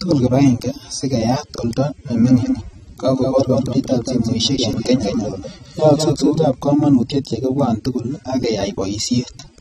tugul kibagenge sigeyat oldo nimining', kakoboor kampuniit ap simoisiek eng' kenya kole yaakse tuguk ap kamanutyekibwaa tugul akeyai paisyet .